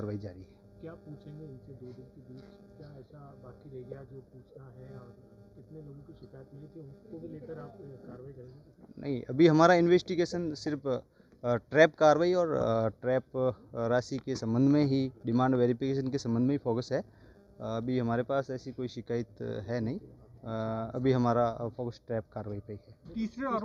कार्रवाई जारी है क्या पूछेंगे इनसे दो दिन के बीच क्या ऐसा बाकी रह गया जो पूछना है और कितने लोगों की शिकायत मिली थी उसको भी लेकर आप कार्रवाई करेंगे नहीं अभी हमारा इन्वेस्टिगेशन सिर्फ ट्रैप कार्रवाई और ट्रैप राशि के संबंध में ही डिमांड वेरिफिकेशन के संबंध में ही फोकस है अभी हमारे पास ऐसी कोई शिकायत है नहीं अभी हमारा फोकस ट्रैप कार्रवाई पे है तीसरे